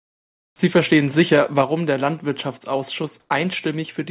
Sie verstehen sicher, warum der Landwirtschaftsausschuss einstimmig für